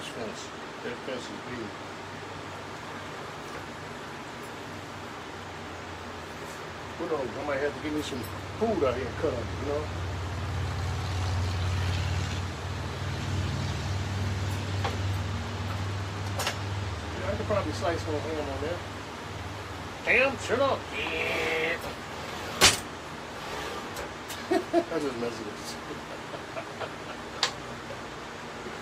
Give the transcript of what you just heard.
it's fence. That fence is big. Who knows? I might have to give me some food out here and cut on you know? Yeah, I could probably slice one ham on there. Ham, shut up. Yeah. I just messing with